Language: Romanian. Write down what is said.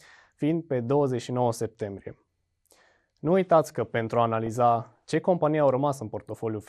fiind pe 29 septembrie. Nu uitați că pentru a analiza ce companii au rămas în portofoliu